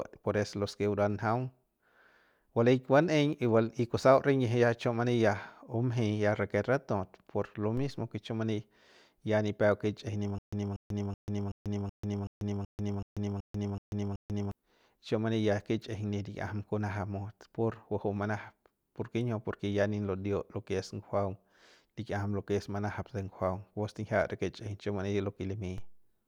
pores los ke burua njaung balik banꞌeiñ y ba y kusaut rinyiji ya chiu mani ya bumjei ya raket ratut por lo mismo ke chiu mani ya nipeuk kichꞌijiñ nip mbanjai chiu mani ya kichꞌijiñ nip likiajam kunaja mut pur buju manajap ¿por kinjiu? Porke ya nip ludiut lo ke es ngujuaung likiajam lo ke es manajap de ngujuaung kupu stinjia re kichꞌijiñ chiu mani lo ke limi.